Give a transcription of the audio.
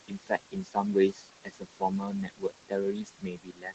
in fact in some ways as A formal network terrorists may be less